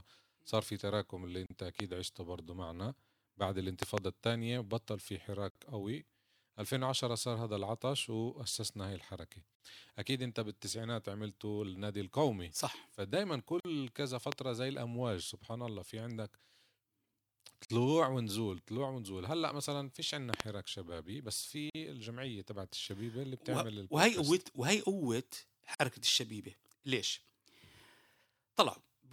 صار في تراكم اللي انت اكيد عشته برضه معنا بعد الانتفاضة الثانية بطل في حراك قوي 2010 صار هذا العطش وأسسنا هاي الحركة أكيد أنت بالتسعينات عملتوا النادي القومي صح فدايما كل كذا فترة زي الأمواج سبحان الله في عندك طلوع ونزول طلوع ونزول هلا مثلا فيش عندنا حراك شبابي بس في الجمعيه تبعت الشبيبه اللي بتعمل و... وهي قوه وهي قوه حركه الشبيبه ليش طلع